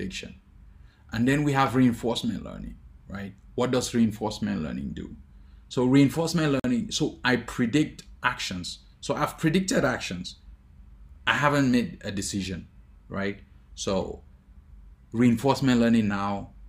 prediction. And then we have reinforcement learning, right? What does reinforcement learning do? So reinforcement learning, so I predict actions. So I've predicted actions. I haven't made a decision, right? So reinforcement learning now